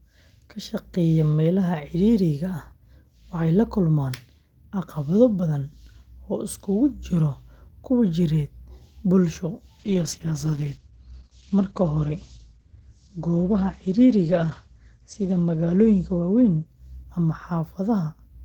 ka shaqeeya meelaha ciriiriga ah waxay la kulmaan caqabado badan oo isugu jira kuwo jireed, bulsho iyo siyaasadeed. Marka hore, goobaha ciriiriga ah sida magaalooyinka waaweyn ama xaafadaha